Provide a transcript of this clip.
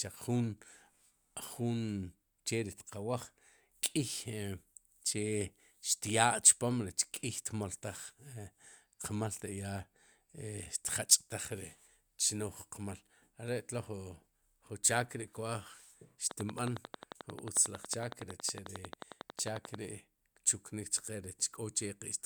juun jun che ri xtiqawaj, k'iy che ri xtyaa' chpom rech k'iy xtmoltaj qmal te ya xtjach'taj ri chnooj qmal are tlo'ju chaak ri kwaaj xtin b'an ju utz laj chaak rech ri chaak ri kchuknik chqe rech k'o che qe'xtiq